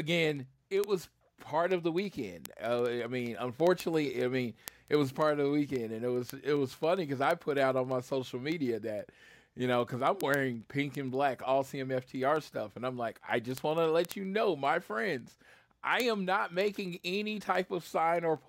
again, it was part of the weekend. Uh, I mean, unfortunately, I mean it was part of the weekend, and it was it was funny because I put out on my social media that you know because I'm wearing pink and black all CMFTR stuff, and I'm like, I just want to let you know, my friends, I am not making any type of sign or